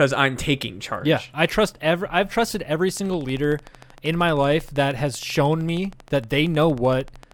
I'm taking charge. Yeah, I trust every. I've trusted every single leader in my life that has shown me that they know what